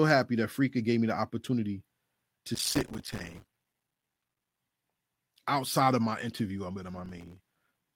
happy that Freaka gave me the opportunity to sit with Tame outside of my interview. I'm gonna, I mean,